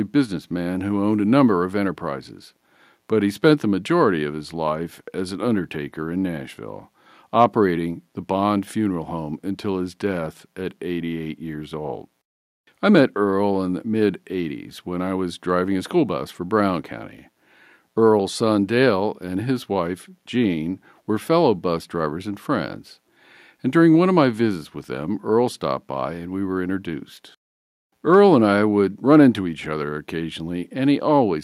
businessman who owned a number of enterprises but he spent the majority of his life as an undertaker in Nashville, operating the Bond Funeral Home until his death at 88 years old. I met Earl in the mid 80s when I was driving a school bus for Brown County. Earl's son Dale and his wife, Jean, were fellow bus drivers and friends. And during one of my visits with them, Earl stopped by and we were introduced. Earl and I would run into each other occasionally, and he always